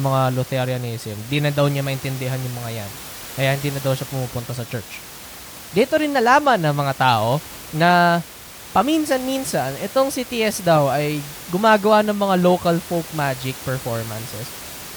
mga Lutheranism. Di na daw niya maintindihan yung mga yan. Kaya hindi na daw siya pumupunta sa church. Dito rin nalaman ng mga tao na paminsan-minsan, itong si TS daw ay gumagawa ng mga local folk magic performances.